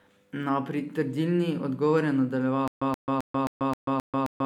Na pritrdilni odgovor je nadaljevala: